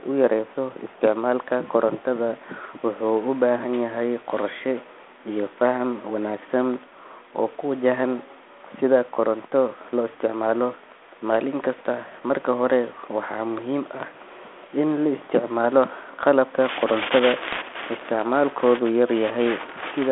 u yarayso isticmaalka korontada wuxuu u baahan yahay qorshe iyo faham wanaagsan oo ku wajahan sida koronto loo isticmaalo maalin kasta. Marka hore, waxaa muhiim ah in la isticmaalo qalabka korontada isticmaalkoodu yar yahay, sida